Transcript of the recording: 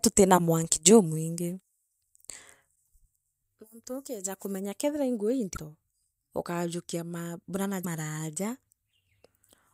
keethia ii nguu iindito ukajukia mabulana maraaja